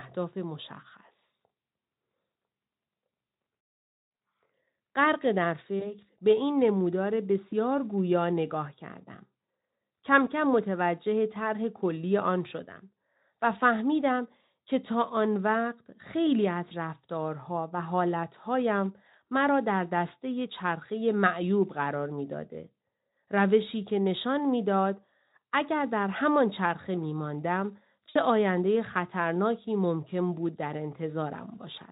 اهداف مشخص. غرق در فکر به این نمودار بسیار گویا نگاه کردم. کم کم متوجه طرح کلی آن شدم و فهمیدم که تا آن وقت خیلی از رفتارها و حالتهایم مرا در دسته چرخه معیوب قرار میداده. روشی که نشان میداد اگر در همان چرخه میماندم چه آینده خطرناکی ممکن بود در انتظارم باشد.